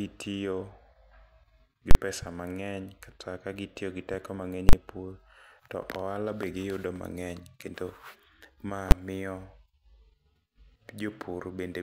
gitiyo gi pesa mang'eny kata ka gitiyo gi teko mangeny e pur to ohala be giyudo mang'eny . Kendo ma miyo jopur bende